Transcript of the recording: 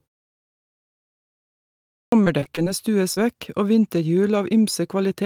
Sommerdekkene stues vekk og vinterhjul av ymse kvalitet